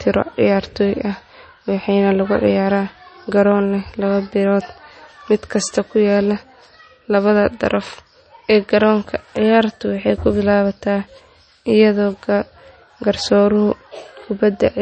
tiro ciyaartoy ah waxaana lagu ciyaaraa garoon leh laba birood mid kasta ku yaal labada daraf ee garoonka ciyaartu waxay ku bilaabataa iyadoo garsooruhu kubadda